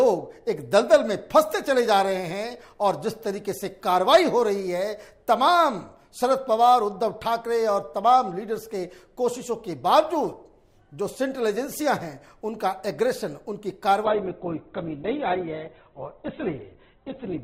लोग एक दलदल में फंसते चले जा रहे हैं और जिस तरीके से कार्रवाई हो रही है तमाम शरद पवार उद्धव ठाकरे और तमाम लीडर्स के कोशिशों के बावजूद जो सेंट्रल एजेंसियां हैं उनका एग्रेशन उनकी कार्रवाई में कोई कमी नहीं आई है और इसलिए इतनी